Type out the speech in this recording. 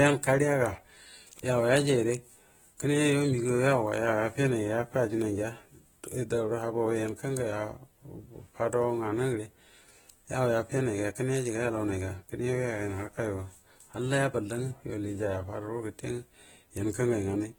yankaria ga yau yar jay nare, kəne yo yua məgaaw yau ga yau yaeajuənay ngəa daurə habaud yan kangan a fadau ngənə gənə gənə yau ya fenay ga kəne yajiga yalau no ga kəne you yam ya kara kənv yuə ga, halla yaba lləngwə, youal yejay a fadau rə gəte gwə yan kanga inganay,